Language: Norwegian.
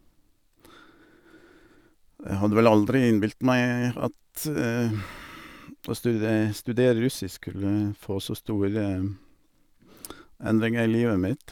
Jeg hadde vel aldri innbilt meg at å stude studere russisk skulle få så store endringer i livet mitt.